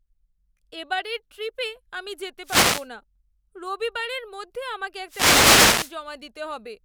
এবারের ট্রিপে আমি যেতে পারবো না। রবিবারের মধ্যে আমাকে একটা অ্যাসাইনমেন্ট জমা দিতে হবে।